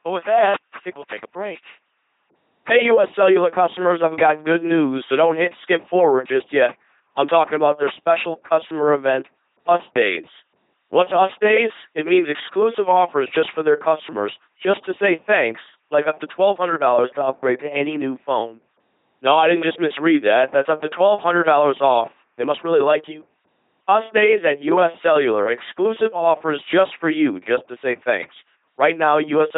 But with that, I think we'll take a break. Hey, US Cellular customers, I've got good news, so don't hit skip forward just yet. I'm talking about their special customer event, Us Days. What's Us Days? It means exclusive offers just for their customers, just to say thanks, like up to $1,200 to upgrade to any new phone. No, I didn't just misread that. That's up to $1,200 off. They must really like you. Us Days at US Cellular, exclusive offers just for you, just to say thanks. Right now, US